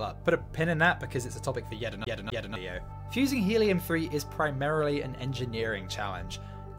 up. Put a pin in that because it's a topic for yet another video. Fusing helium-3 is primarily an engineering challenge.